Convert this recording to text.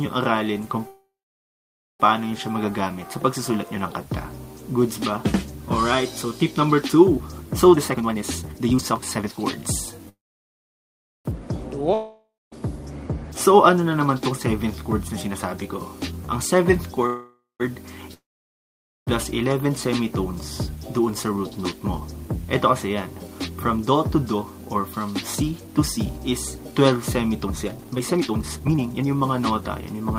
yung aralin kung paano yun siya magagamit sa pagsusulat nyo ng kanta goods ba? Alright, so tip number two. So the second one is the use of seventh chords. What? So ano na naman tong seventh chords na sinasabi ko? Ang seventh chord plus 11 semitones doon sa root note mo. Ito kasi yan. From do to do or from C to C is 12 semitones yan by semitones, meaning yan yung mga nota, yan yung mga